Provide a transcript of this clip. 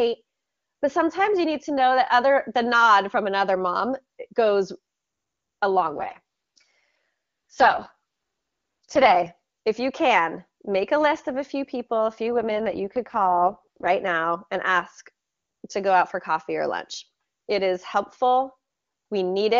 but sometimes you need to know that other the nod from another mom eh, goes a long way. So, today, if you can, make a list of a few people, a few women that you could call right now and ask to go out for coffee or lunch. It is helpful. We need